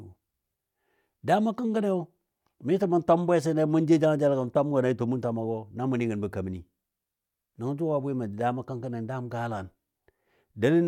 wo, daamə kəngkəniyo miso mʊn twam bwesənle mʊn jou jangajəl a gəgəm twam gən a tumʊn twamagɔ na mʊ ni gənbɔ keməni, Nəngɔ jʊ a bwɨ mə daaamɔ kəngkəni daam galan. Delən